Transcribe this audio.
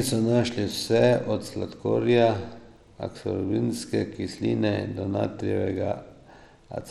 so našli vse od sladkorja, aksorbinske kisline do natrijevega